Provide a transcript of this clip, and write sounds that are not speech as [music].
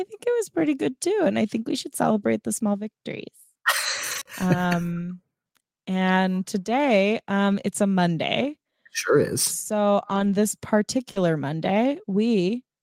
think it was pretty good too. And I think we should celebrate the small victories. [laughs] um, and today, um, it's a Monday. Sure is. So on this particular Monday, we,